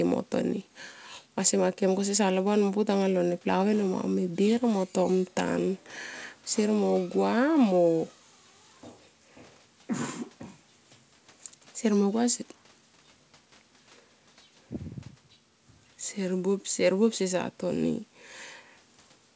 mo toni. sesa loban mo pu tanga lo plave no manga me bir mo tomtam sier mo gua mo. sier mo gua sier buop sesa toni